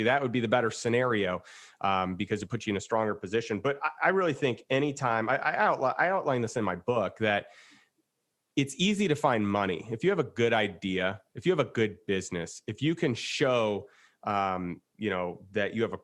that would be the better scenario um, because it puts you in a stronger position but i, I really think anytime I, I, outline, I outline this in my book that it's easy to find money. If you have a good idea, if you have a good business, if you can show, um, you know, that you have a